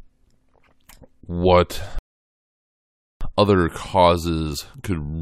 what other causes could